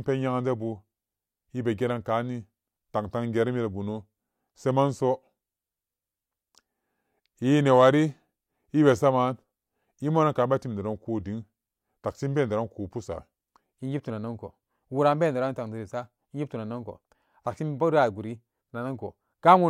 pen nyeganje bu ɛ be geran kani tang tang gerum ɛ bono seman so loi newari ibe samaan ɛ morankan inbetim nedon ko ding takshin inb e neran ko pisa in yib tuna nan go wuran inbe neran tenshi isa inyib tunanango takshin inbe ba guri tunannago kan